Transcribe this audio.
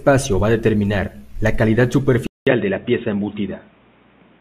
espacio va a determinar la calidad superficial de la pieza embutida.